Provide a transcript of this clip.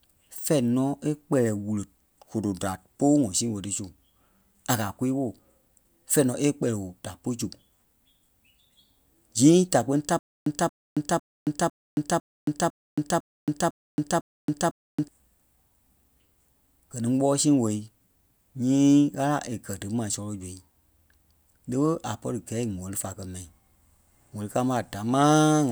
fɛ̂ɛ nɔ è kpɛlɛɛ wule- wule da pú wɔ̂ sii-woo tí su. A kɛ̀ a kwii-woo fɛ̂ɛ nɔ e kpɛlɛɛ woo da pú zu. Zii ta kpɛni ta Gɛ ni kpɔɔi sii woo nyii Ɣâla è gɛ̀ dímaa sɔlɔ ɓo zu lè ɓé a pɔri gɛ̂i wɛ́li fá kɛ́ mai. Wɛ́li káa ma a damaa ŋa